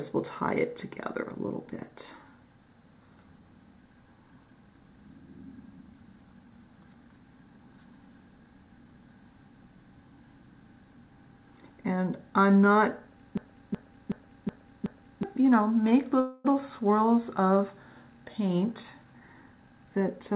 will tie it together a little bit. And I'm not, of, you know, make little swirls of paint that